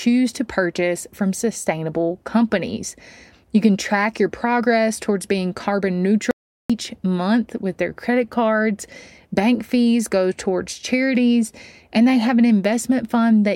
choose to purchase from sustainable companies. You can track your progress towards being carbon neutral each month with their credit cards. Bank fees go towards charities, and they have an investment fund that